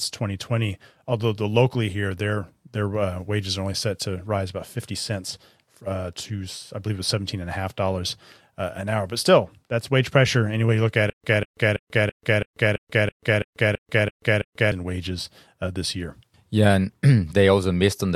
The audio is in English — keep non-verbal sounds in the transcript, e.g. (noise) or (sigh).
2020. Although the locally here, their their uh, wages are only set to rise about 50 cents uh, to I believe it was 17 dollars uh, an hour. But still, that's wage pressure any way you look at it. in wages uh, this year. Yeah, and (clears throat) they also missed on